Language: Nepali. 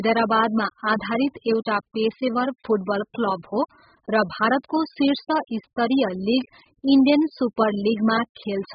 हैदराबादमा आधारित एउटा पेसेवर फुटबल क्लब हो र भारतको शीर्ष स्तरीय लिग, इन्डियन सुपर लिगमा खेल्छ।